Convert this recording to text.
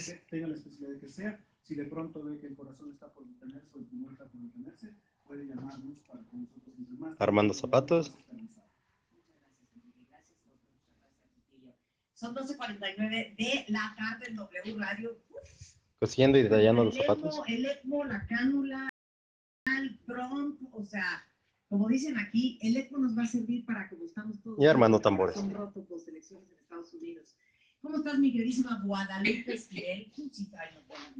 Tenga la especialidad que sea. Si de pronto ve que el corazón está por detenerse o el pulmón está por detenerse, puede llamarnos para que nosotros más. Armando Zapatos. Son 12.49 de la tarde en W Radio. Uf. Cosiendo y detallando los zapatos. El ECMO, la cánula, femoral, Trump, o sea como dicen aquí, el eco nos va a servir para, como estamos todos... Y hermano tambores. rotos elecciones en Estados Unidos. ¿Cómo estás, mi queridísima Guadalupe Esquivel? Sí, ay, buenas